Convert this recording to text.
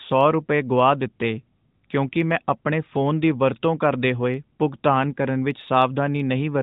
ਸੌ ਰੁਪਏ, ਗੁਆ ਦਿੱਤੇ ਕਿਉਂਕਿ ਮੈਂ ਆਪਣੇ ਫੋਨ ਦੀ ਵਰਤੋਂ ਕਰਦੇ ਹੋਏ ਭੁਗਤਾਨ ਕਰਨ ਵਿੱਚ ਸਾਵਧਾਨੀ ਨਹੀਂ